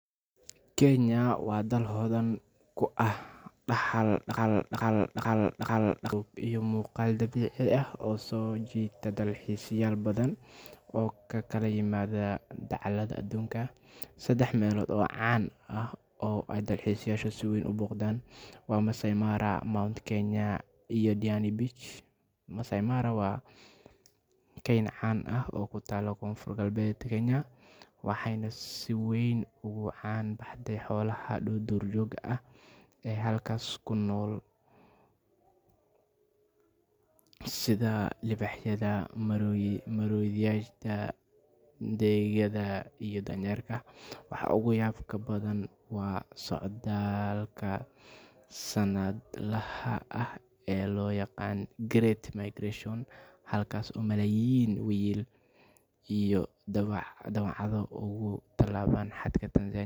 Kenya waa daal hodhan kuaah dahaal joog iyo muqaal dabiici ah oo sojiita dalxiisayaal badan oo kakala yimaadan dacalaada adunka sedaax meldho oo caan ah oo ee dalxiisayasha so boqdaan Massai Mara, Mount Kenya iyo Diani Beach Massai Mara waa keen caan ah kutaalo konfur galbed ee Kenya waaxeyna sii weyn ugu caan buxaan xolaaha dhuur jooga ah ee halkas kunol sidhaa libahyadha madhoriga deegyadha iyo danyerka waaxa ugu yabka badaan waa socdalka sanad laaha ah ee lo yaqaan Great Migration halkas oo malayin wiil iyo dawaacadho ugu dalawada xaadka Tanzania